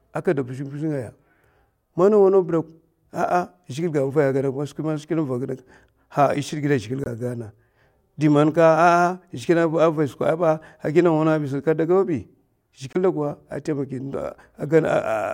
ko skwiyè mè skwiyè bè zhigilè ga avay aka gad, di man ka ah zhigilè avay skwa ayè ba ah atèkè ndo ba, kada gaubi a